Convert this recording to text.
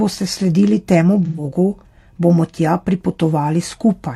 boste sledili temu blogu, bomo tja pripotovali skupaj.